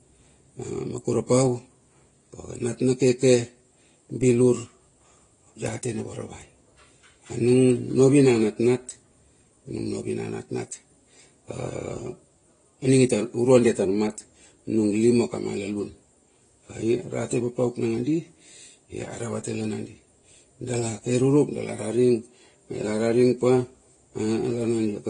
makurapau anat na keke bilur ia tena varavai. Nung novi na natnat, nung novi na natnat aning itar. urua dia tar mat. nung lima kama la lun. Ai a rate papauk nangandi. aravate la nangadi, dala ke ruru dala a raring, dala araring